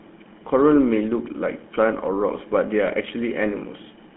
corals may look like plants or rocks but they are actually animals